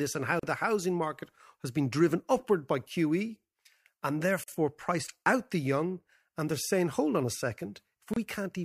this and how the housing market has been driven upward by QE and therefore priced out the young. And they're saying, hold on a second, if we can't